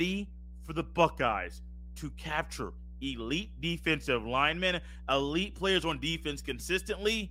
ready for the Buckeyes to capture elite defensive linemen, elite players on defense consistently.